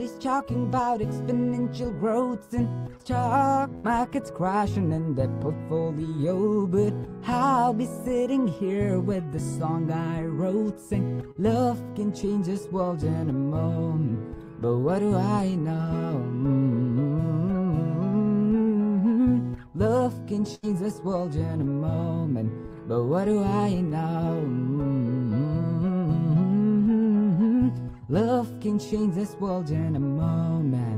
talking about exponential growths and stock markets crashing and their portfolio. But I'll be sitting here with the song I wrote, saying love can change this world in a moment. But what do I know? Love can change this world in a moment. But what do I know? Love can change this world in a moment.